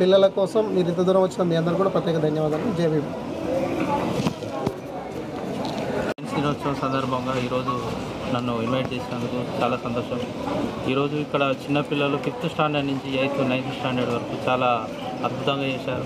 పిల్లల కోసం మీరు ఇంత దూరం వచ్చిన మీ అందరూ కూడా ప్రత్యేక ధన్యవాదాలు జేబీ దినోత్సవం సందర్భంగా ఈరోజు నన్ను ఇన్వైట్ చేసినందుకు చాలా సంతోషం ఈరోజు ఇక్కడ చిన్నపిల్లలు ఫిఫ్త్ స్టాండర్డ్ నుంచి ఎయిత్ నైన్త్ స్టాండర్డ్ వరకు చాలా అద్భుతంగా చేశారు